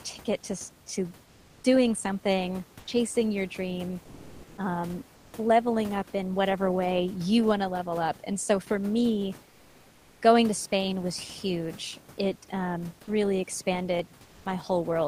ticket to to doing something chasing your dream um, leveling up in whatever way you want to level up and so for me going to spain was huge it um, really expanded my whole world